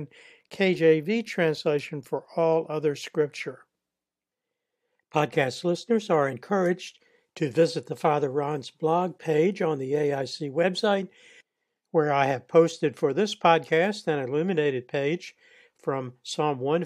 KJV translation for all other scripture. Podcast listeners are encouraged to visit the Father Ron's blog page on the AIC website, where I have posted for this podcast an illuminated page from Psalm